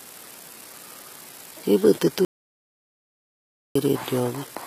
kiimut kigeeren chong'ik